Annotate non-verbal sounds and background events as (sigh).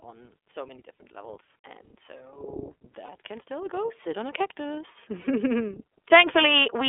on so many different levels. And so that can still go sit on a cactus. (laughs) Thankfully, we